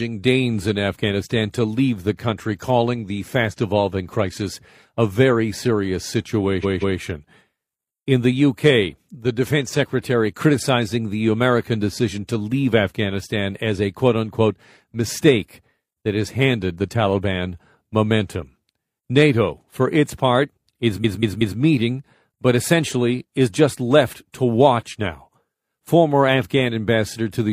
Danes in Afghanistan to leave the country, calling the fast evolving crisis a very serious situation. In the UK, the defense secretary criticizing the American decision to leave Afghanistan as a quote unquote mistake that has handed the Taliban momentum. NATO, for its part, is meeting, but essentially is just left to watch now. Former Afghan ambassador to the